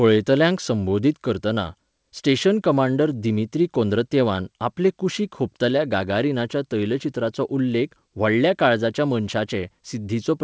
पळयतल्यांक संबोधीत करतना, स्टेशन कमांडर दिमित्री कोंद्रत्येवान आपले कुशीक हुबतल्या गागारिनाच्या तैलचित्राचो उल्लेख 'व्हडल्या काळजाच्या मनशाचे' सिद्धीचो